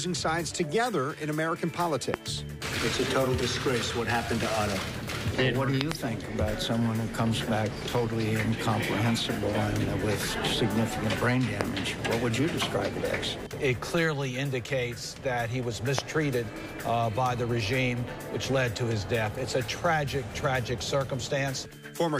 sides together in American politics. It's a total disgrace what happened to Otto. What do you think about someone who comes back totally incomprehensible and uh, with significant brain damage? What would you describe it as? It clearly indicates that he was mistreated uh, by the regime, which led to his death. It's a tragic, tragic circumstance. Former